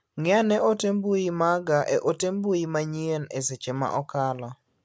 Ng'i ane ote mbui maga e mote mbui manyien e seche ma osekalo.